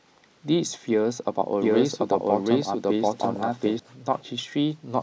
these fears about A race to the bottom are based on nothing not history not